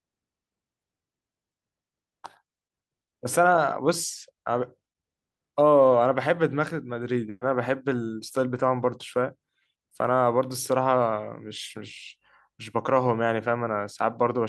بس انا بص أنا ب- اه انا بحب دماغ مدريد يعني انا بحب الستايل بتاعهم برضو شوية فانا برضو الصراحة مش مش مش بكرههم يعني فاهم انا ساعات برضو